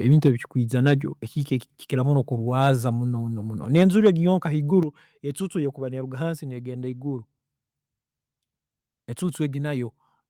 ebintu ebi kikwiija nabyo ekiika eki kikira kurwaaza muno, muno muno. Nenjura egi yonka ekuruga haiguru, ecuucu eyeekuba neruga hansi negenda haiguru ecuucu egi nayo